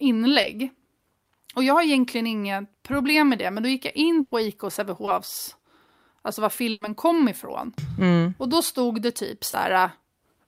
inlägg. Och jag har egentligen inget problem med det, men då gick jag in på IK Sävehofs, alltså var filmen kom ifrån. Mm. Och då stod det typ så här, äh,